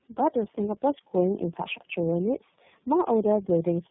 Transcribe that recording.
but with Singapore's growing infrastructural needs more older buildings may